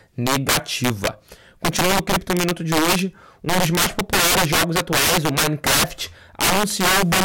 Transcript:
negativa. Continuando o Cripto Minuto de hoje, um dos mais populares jogos atuais, o Minecraft, anunciou o